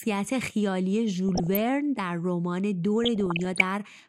خیالی ژول ورن در رمان دور دنیا در